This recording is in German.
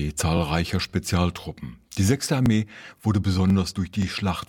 zahlreicher Spezialtruppen. Die 6. Armee wurde besonders durch die Schlacht